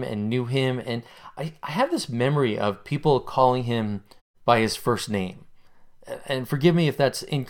and knew him. And I, I have this memory of people calling him by his first name and forgive me if that's